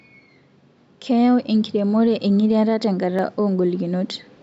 Keyau inkeremore engiriata tenkata oogolikinot